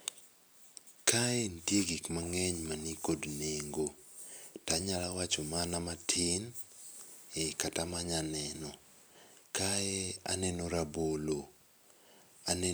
Ka e nitie gik mang'eny ma ni kod nengo to anya wacho mana ma tin kata ma nya neno. Kae aneno rabolo, aneno